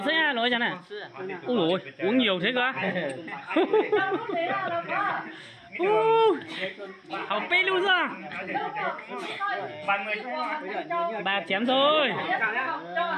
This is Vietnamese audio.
thế à rồi chẳng nè ui uống nhiều thế cơ Học pê luôn ra Bà chém thôi